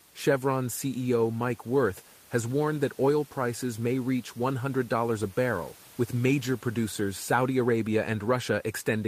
Chevron CEO Mike Wirth has warned that oil prices may reach $100 a barrel, with major producers Saudi Arabia and Russia extending